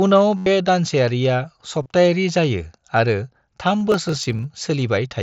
उनाव बे दानसेयारिया सप्तायारि जायो आरो थाम बोसोरसिम सोलिबाय